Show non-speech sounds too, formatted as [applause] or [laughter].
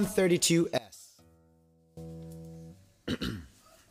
C132S. [clears throat]